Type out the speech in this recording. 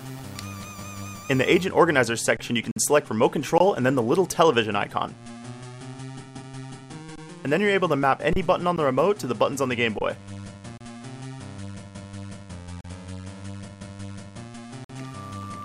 In the Agent Organizer section, you can select remote control and then the little television icon. And then you're able to map any button on the remote to the buttons on the Game Boy.